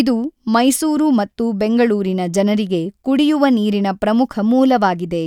ಇದು ಮೈಸೂರು ಮತ್ತು ಬೆಂಗಳೂರಿನ ಜನರಿಗೆ ಕುಡಿಯುವ ನೀರಿನ ಪ್ರಮುಖ ಮೂಲವಾಗಿದೆ.